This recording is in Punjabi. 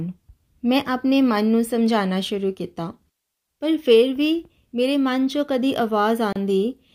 ਮੈਂ ਆਪਣੇ ਮਨ ਨੂੰ ਸਮਝਾਉਣਾ ਸ਼ੁਰੂ ਕੀਤਾ ਪਰ ਫਿਰ ਵੀ ਮੇਰੇ ਮਨ 'ਚ ਕਦੀ ਆਵਾਜ਼ ਆਂਦੀ